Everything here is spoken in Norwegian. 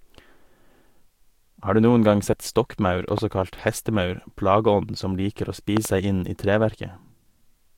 Har du noen gang sett stokkmaur, også kalt hestemaur, plageånden som liker å spise seg inn i treverket?